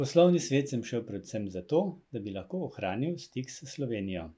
poslovni svet sem šel predvsem zato, da bi lahko ohranil stik s Slovenijo.